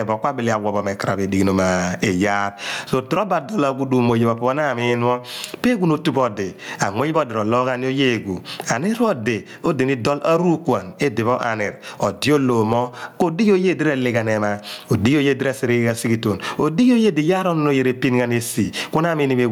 bo kua wooghi uum ekara edighi noom iyaar pho so tro bo adool aghuduum oye pho opo pho naa miin mo pa eghuun otu pho odi na miin moor amuuny pho odi rolooghaan oye eeghuan aniir pho odi odu ni dool a ruukuan idipho aniir odi oloom mo odighi oye di raleeghan ema odighi oyedi rasereghighan sighitoon kooye di iyaar onoon oye re pinghan esi kuna amiin ni mo